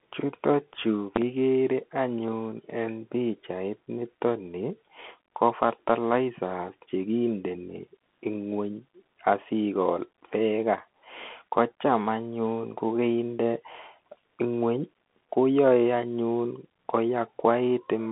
Chutachu kikere anyun eng' pichait nitoni ko fertilizer che kindeni ng'weny asiikol peeka. Ko cham anyun ko kainde ng'weny koyae anyun koyakwait